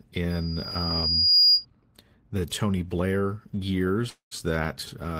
in um, the Tony Blair years that uh,